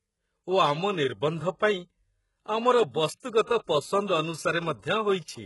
ଓ ଆମ ନିର୍ବନ୍ଧ ପାଇଁ ଆମର ବସ୍ତୁଗତ ପସନ୍ଦ ଅନୁସାରେ ମଧ୍ୟ ହୋଇଛି।